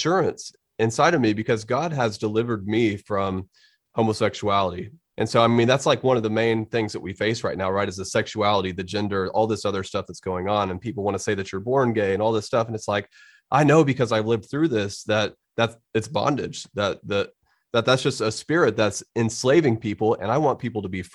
assurance inside of me because god has delivered me from homosexuality and so i mean that's like one of the main things that we face right now right is the sexuality the gender all this other stuff that's going on and people want to say that you're born gay and all this stuff and it's like i know because i've lived through this that that it's bondage that that that that's just a spirit that's enslaving people and i want people to be